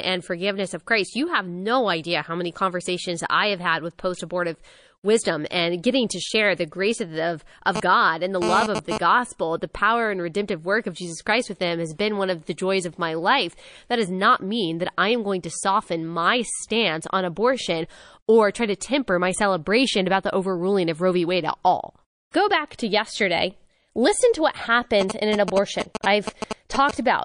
and forgiveness of Christ. You have no idea how many conversations I have had with post abortive wisdom and getting to share the grace of, of, of God and the love of the gospel, the power and redemptive work of Jesus Christ with them has been one of the joys of my life. That does not mean that I am going to soften my stance on abortion or try to temper my celebration about the overruling of Roe v. Wade at all. Go back to yesterday Listen to what happens in an abortion. I've talked about